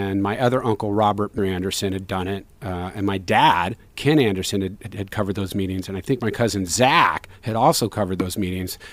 And my other uncle, Robert Anderson, had done it, uh, and my dad, Ken Anderson, had, had, had covered those meetings, and I think my cousin Zach had also covered those meetings.